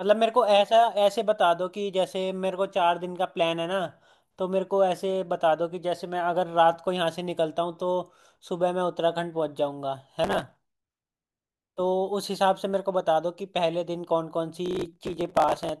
मतलब मेरे को ऐसा ऐसे बता दो कि जैसे मेरे को चार दिन का प्लान है ना तो मेरे को ऐसे बता दो कि जैसे मैं अगर रात को यहाँ से निकलता हूँ तो सुबह मैं उत्तराखंड पहुँच जाऊँगा है ना तो उस हिसाब से मेरे को बता दो कि पहले दिन कौन कौन सी चीजें पास हैं